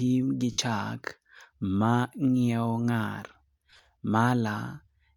opim gi chak ma ng'iewo ng'ar, mala